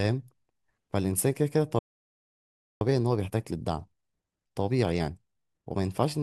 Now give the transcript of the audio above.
فاهم فالانسان كده كده طبيعي ان هو بيحتاج للدعم طبيعي يعني وما ينفعش ان